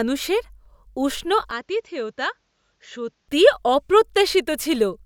মানুষের উষ্ণ আতিথেয়তা সত্যিই অপ্রত্যাশিত ছিল!